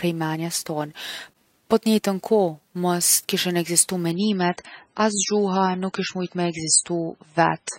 prej menjes tonë. Po t’njejtën kohë, mos t’kishin ekzistu menimet, as gjuha nuk kish mujt me ekzistu vet’